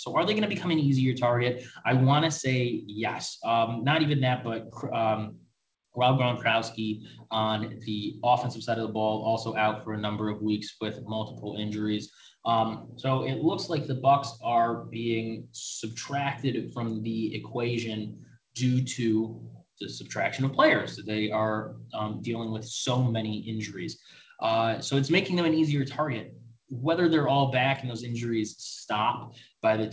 So, are they going to become an easier target? I want to say yes. Um, not even that, but um, Rob Gronkowski on the offensive side of the ball also out for a number of weeks with multiple injuries. Um, so it looks like the Bucks are being subtracted from the equation due to the subtraction of players. They are um, dealing with so many injuries. Uh, so it's making them an easier target. Whether they're all back and those injuries stop by the